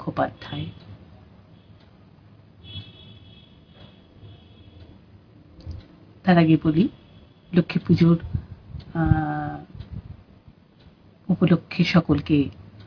মুখোপাধ্যায় তার আগে বলি লক্ষ্মী পুজোর উপলক্ষে সকলকে